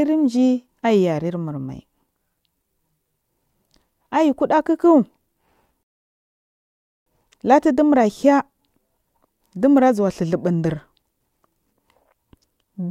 ji ai yarenur mai aiyukuda kika letudumurliya dumurs zuwa